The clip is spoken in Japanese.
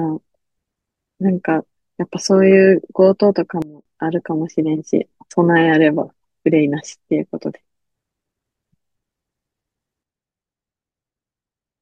なんか、やっぱそういう強盗とかもあるかもしれんし、備えあれば憂いなしっていうことで。